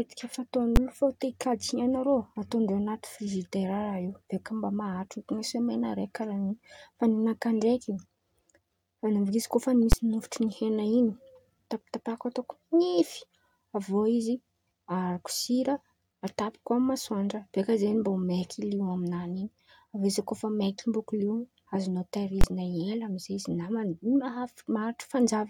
Tetiky fataon̈'olo kô fa te hikajy hen̈a irô ataondreo an̈aty frizidera raha io beka mba maharitra iony semaina karàha io. Fa ninakà ndraiky manomboka izy kô fa misy nofotry ny hen̈a in̈y tapatapako ataoko man̈ify avy eo izy aharoko sira, atapiko amy masoandra beka zen̈y mba ho maiky lio amin̈any in̈y. Izikoa fa maiky in̈y bôka lio azon̈ao tahitirizin̈y ela amizay izy nama- mah'avy maharitry fanjava